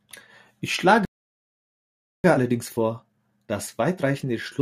Ich schlage allerdings vor, dass weiterreichende